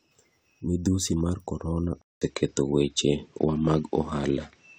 Midhusi mar kororna oseketho weche wa mag ohala.